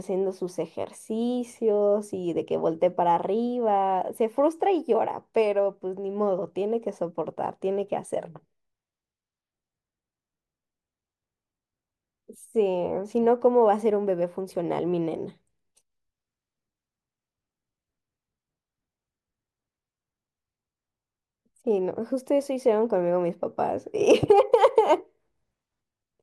haciendo sus ejercicios y de que voltee para arriba, se frustra y llora, pero pues ni modo, tiene que soportar, tiene que hacerlo. Sí, si no, ¿cómo va a ser un bebé funcional, mi nena? Sí, no, justo eso hicieron conmigo mis papás.